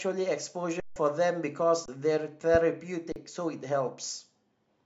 exposure for them because they're therapeutic so it helps